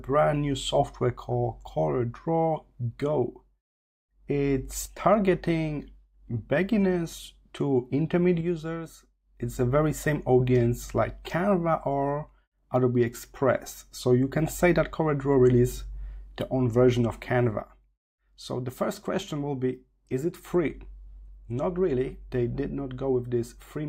brand new software called Corel Draw Go. It's targeting beginners to intermediate users. It's the very same audience like Canva or Adobe Express. So you can say that Corel Draw released their own version of Canva. So the first question will be, is it free? Not really. They did not go with this freemium